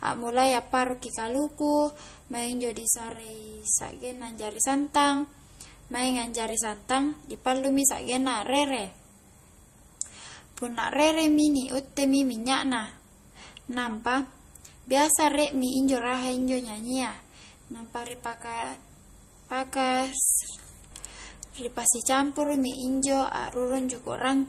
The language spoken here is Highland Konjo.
ammulai ki a'paru ki kaluku maing injo disarei sa'genna anjari santang, maingi anjari santang ni pallu mi sa'genna a'rere punna a'rere mi ni utte mi minnya na, nampa biasa rie mi injo raha injo nyanyi' a nampa biasa riek mi injo raha injo nyanyi a nampa ri paka-paka ri pasi campuru mi injo a'rurung juku rangko